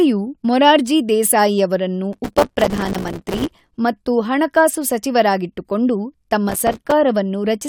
ಆಕೆಯು ಮೊರಾರ್ಜಿ ದೇಸಾಯಿಯವರನ್ನು ಉಪ ಪ್ರಧಾನ ಮಂತ್ರಿ ಮತ್ತು ಹಣಕಾಸು ಸಚಿವರಾಗಿಟ್ಟುಕೊಂಡು ತಮ್ಮ ಸರ್ಕಾರವನ್ನು